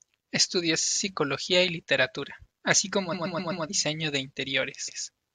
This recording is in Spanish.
Estudió psicología y literatura, así como diseño de interiores.